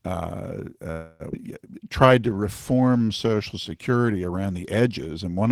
uh, uh, tried to reform Social Security around the edges, and one